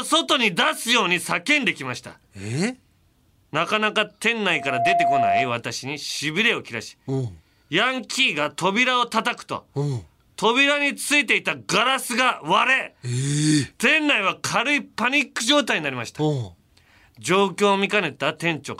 外に出すように叫んできましたなかなか店内から出てこない私にしびれを切らしヤンキーが扉を叩くと扉についていたガラスが割れ、えー、店内は軽いパニック状態になりました状況を見かねた店長